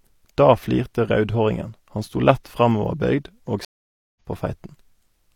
Da flirte raudhåringen; han sto lett framoverbøygd og på feiten.